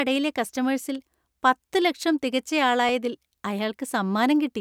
കടയിലെ കസ്റ്റമേഴ്സില്‍ പത്തുലക്ഷം തികച്ചയാളായതില്‍ അയാള്‍ക്ക് സമ്മാനം കിട്ടി.